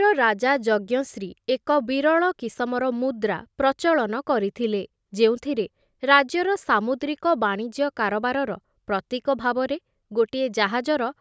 ରାଜା ଯଜ୍ଞଶ୍ରୀ ଏକ ବିରଳ କିସମର ମୁଦ୍ରା ପ୍ରଚଳନ କରିଥିଲେ, ଯେଉଁଥିରେ ରାଜ୍ୟର ସାମୁଦ୍ରିକ ବାଣିଜ୍ୟ କାରବାରର ପ୍ରତୀକ ଭାବରେ ଗୋଟିଏ ଜାହାଜର